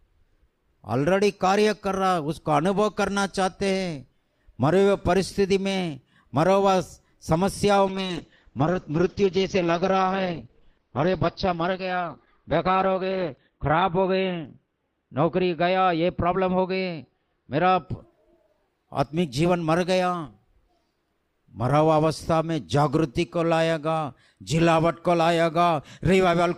already कार्य कर रहा उसको अनुभव करना चाहते हैं मरे हुए परिस्थिति में मरे हुआ समस्याओं में मर मृत्यु जैसे लग रहा है अरे बच्चा मर गया बेकार हो गए खराब हो गए नौकरी गया ये प्रॉब्लम हो गए मेरा आत्मिक जीवन मर गया मरावावस्था में जागृति को लाएगा जिलावट को लाएगा रिवाइवल